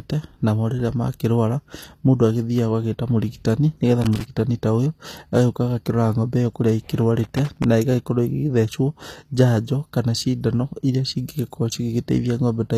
Namo rĩrĩa makĩrwara, mũndũ agĩthiaga ũgagĩta mũrigitani, nĩ getha mũrigitani ta ũyũ agagĩũka agakĩrora kũrĩa ng'ombe ĩyo kũrĩa ikĩrwarĩte, na igagĩkorwo igĩthecwo njanjo kana cindano iria cingĩgĩkorwo cigĩgĩteithia ng'ombe ta